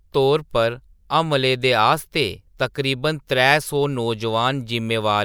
तौर पर हमलें दे आस्तै तकरीबन त्रै सौ नौजोआन ज़िम्मेवार